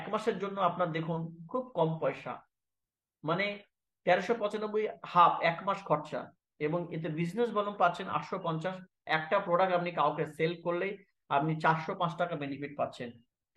এক মাসের জন্য আপনার দেখুন খুব কম পয়সা মানে তেরোশো পঁচানব্বই হাফ এক মাস খরচা এবং এতে বিজনেস ভলিউম পাচ্ছেন আটশো পঞ্চাশ একটা প্রোডাক্ট আপনি কাউকে সেল করলে আপনি চারশো পাঁচ টাকা বেনিফিট পাচ্ছেন